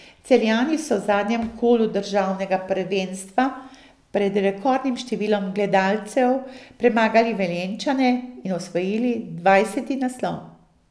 Celjani so v zadnjem kolu državnega prvenstva pred rekordnim številom gledalcev premagali Velenjčane in osvojili dvajseti naslov.